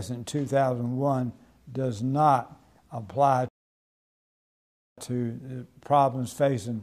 in 2001 does not apply to the problems facing